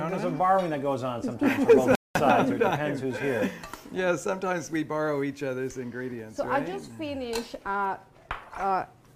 there's a borrowing that goes on sometimes from both sides. It depends who's here. Yeah, sometimes we borrow each other's ingredients. So right? I just finished uh, uh,